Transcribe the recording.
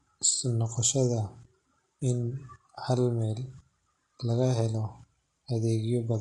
noqonaysa in hal meel laga helo adeegyo